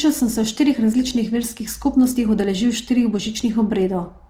sem se v štirih različnih verskih skupnostih udeležil štirih božičnih obredov.